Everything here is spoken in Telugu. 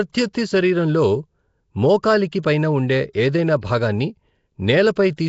ప్రత్యర్థి శరీరంలో మోకాలికి పైన ఉండే ఏదైనా భాగాన్ని నేలపై